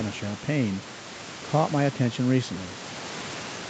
Champaign, caught my attention recently.